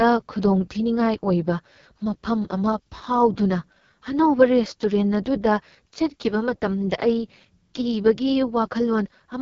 ꯈꯨꯗꯣꯡꯊꯤꯅꯤꯡꯉꯥꯏ ꯑꯣꯏꯕ ꯃꯐꯝ ꯑꯃ ꯐꯥꯎꯗꯨꯅ ꯑꯅꯧꯕ ꯔꯦꯁꯇꯣꯔꯦꯟꯠ ꯑꯗꯨꯗ ꯆꯠꯈꯤꯕ ꯃꯇꯝꯗ ꯑꯩ ꯀꯤꯕꯒꯤ ꯋꯥꯈꯜꯂꯣꯟ